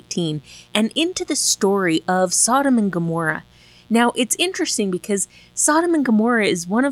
18 and into the story of Sodom and Gomorrah. Now, it's interesting because Sodom and Gomorrah is one of